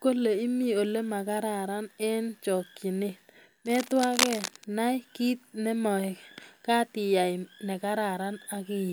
kole imi ole magararan eng chokchinet, metwagei-Nay kit nemagat iyai negararan ,akiyai